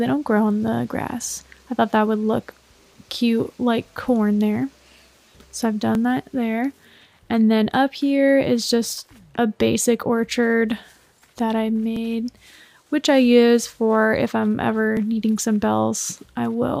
they don't grow on the grass. I thought that would look cute like corn there. So I've done that there. And then up here is just a basic orchard that I made, which I use for if I'm ever needing some bells, I will